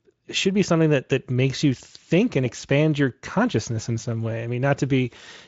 should be something that that makes you think and expand your consciousness in some way. I mean, not to be,